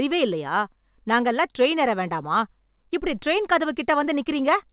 அறிவே இல்லையா நாங்க எல்லாம் ட்ரெயின் ஏற வேண்டாமா.. இப்படி ட்ரெயின் கதவு கிட்ட வந்து நிக்கிறீங்க